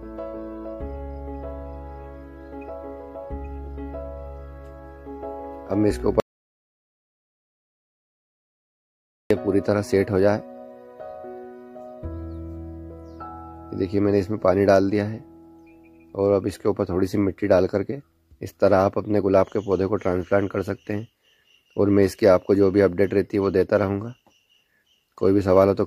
अब मैं इसके ऊपर ये पूरी तरह सेट हो जाए देखिए मैंने इसमें पानी डाल दिया है और अब इसके ऊपर थोड़ी सी मिट्टी डाल करके इस तरह आप अपने गुलाब के पौधे को ट्रांसप्लांट कर सकते हैं और मैं इसकी आपको जो भी अपडेट रहती है वो देता रहूँगा कोई भी सवाल हो तो